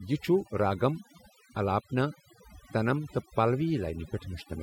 یہِ چھُ راگم، الاپنا، تنم تہٕ پلوی لائنہِ پیٹھ مُشتمِل۔